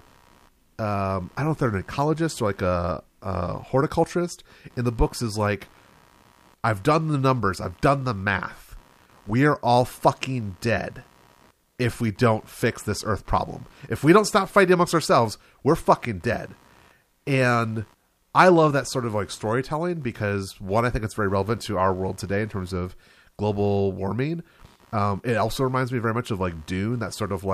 um, I don't know if they're an ecologist or like a uh, horticulturist in the books is like, I've done the numbers, I've done the math. We are all fucking dead if we don't fix this earth problem. If we don't stop fighting amongst ourselves, we're fucking dead. And I love that sort of like storytelling because one, I think it's very relevant to our world today in terms of global warming. Um, it also reminds me very much of like Dune, that sort of